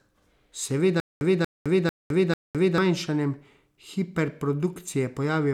seveda zmanjšanjem hiperprodukcije pojavijo